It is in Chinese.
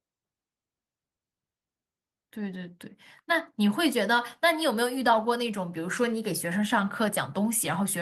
对对对，那你会觉得，那你有没有遇到过那种，比如说你给学生上课讲东西，然后学